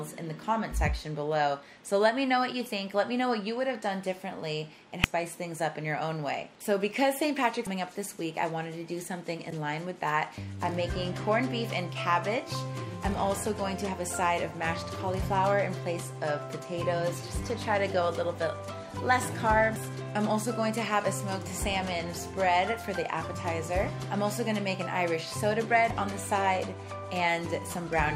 in the comment section below. So let me know what you think. Let me know what you would have done differently and how spiced things up in your own way. So because St. Patrick's coming up this week, I wanted to do something in line with that. I'm making corned beef and cabbage. I'm also going to have a side of mashed cauliflower in place of potatoes just to try to go a little bit less carbs I'm also going to have a smoked salmon spread for the appetizer. I'm also gonna make an Irish soda bread on the side and some brownies